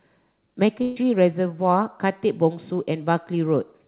MacRitchie Reservoir Khatib Bongsu and Buckley Road